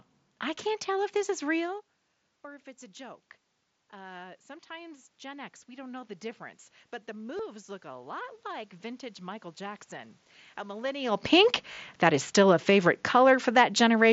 I can't tell if this is real or if it's a joke. Uh, sometimes Gen X, we don't know the difference, but the moves look a lot like vintage Michael Jackson. A millennial pink, that is still a favorite color for that generation.